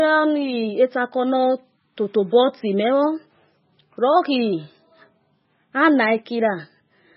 rona etsako totobo timewo khi ana. likila,